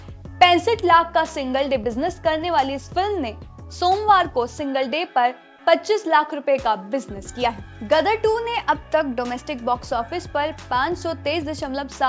पैंसठ लाख का single day business करने वाली इस फिल्म ने सोमवार को सिंगल डे पर 25 लाख रुपए का बिजनेस किया है गदर 2 ने अब तक डोमेस्टिक बॉक्स ऑफिस पर पाँच